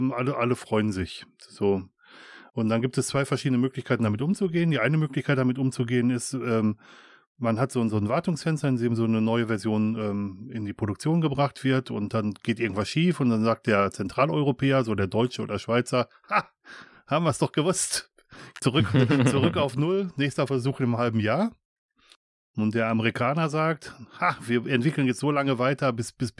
alle, alle freuen sich. So. Und dann gibt es zwei verschiedene Möglichkeiten, damit umzugehen. Die eine Möglichkeit, damit umzugehen, ist, ähm, man hat so, so ein Wartungsfenster, in dem so eine neue Version ähm, in die Produktion gebracht wird und dann geht irgendwas schief und dann sagt der Zentraleuropäer, so der Deutsche oder Schweizer, ha, haben wir es doch gewusst. Zurück, zurück auf Null, nächster Versuch im halben Jahr. Und der Amerikaner sagt, ha, wir entwickeln jetzt so lange weiter, bis, bis,